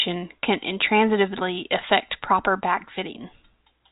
can intransitively affect proper backfitting.